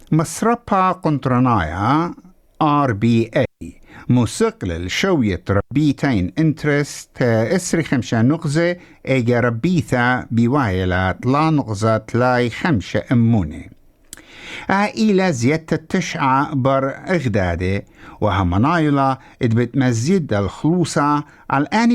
مسربها قنطرنايا RBA مسقل شوية ربيتين انترست اسري خمسة نقزة ايجا ربيثة بوايلة تلا نقزة تلاي خمسة اموني عائلة زيادة التشعة بر إغدادي وهم نايلة إدبت مزيد الخلوصة على آنت